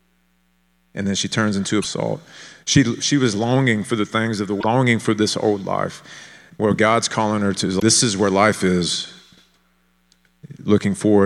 And then she turns into salt. She, she was longing for the things of the longing for this old life. Where God's calling her to is this is where life is. Looking forward,